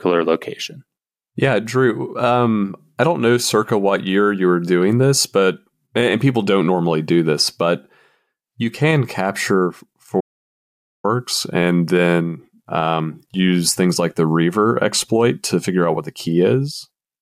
location. Yeah, Drew, um, I don't know circa what year you were doing this, but and people don't normally do this, but you can capture for networks and then um, use things like the Reaver exploit to figure out what the key is.